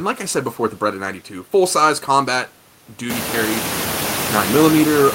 like I said before, the Beretta 92 full size combat duty carry, nine millimeter